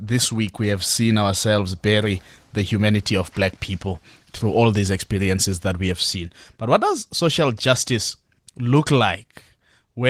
this week we have seen ourselves bury the humanity of black people through all these experiences that we have seen. But what does social justice look like when